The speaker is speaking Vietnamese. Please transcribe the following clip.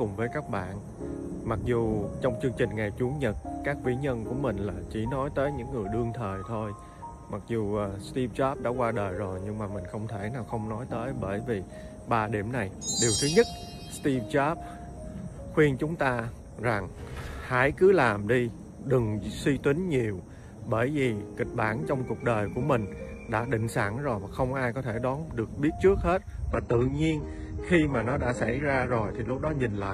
cùng với các bạn mặc dù trong chương trình ngày chủ nhật các vĩ nhân của mình là chỉ nói tới những người đương thời thôi mặc dù ờ, Steve Jobs đã qua đời rồi nhưng mà mình không thể nào không nói tới bởi vì ba điểm này điều thứ nhất Steve Jobs khuyên chúng ta rằng hãy cứ làm đi đừng suy tính nhiều bởi vì kịch bản trong cuộc đời của mình đã định sẵn rồi mà không ai có thể đón được biết trước hết và tự nhiên khi mà nó đã xảy ra rồi thì lúc đó nhìn lại